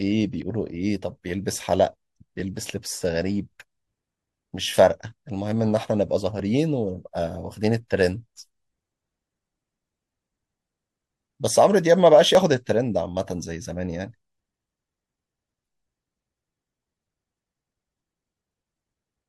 ايه بيقولوا ايه طب بيلبس حلق بيلبس لبس غريب مش فارقة المهم ان احنا نبقى ظاهرين ونبقى واخدين الترند بس عمرو دياب ما بقاش ياخد الترند عامة زي زمان يعني